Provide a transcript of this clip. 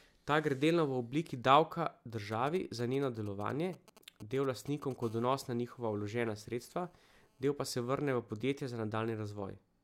Ta gre delno v obliki davka državi za njeno delovanje, del lastnikom kot donos na njihova vložena sredstva, del pa se vrne v podjetje za nadaljnji razvoj.